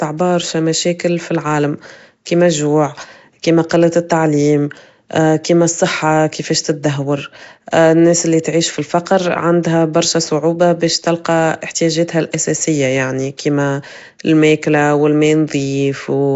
برشا مشاكل في العالم كيما الجوع كيما قلة التعليم كيما الصحة كيفاش تدهور الناس اللي تعيش في الفقر عندها برشا صعوبة باش تلقى احتياجاتها الاساسية يعني كيما الماكلة والما النظيف